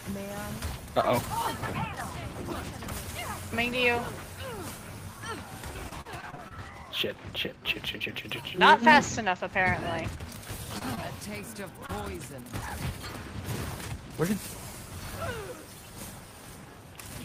Uh oh. Coming to you. Shit, shit, shit, shit, shit, shit, shit. Not fast enough, apparently. A taste of poison. Where did?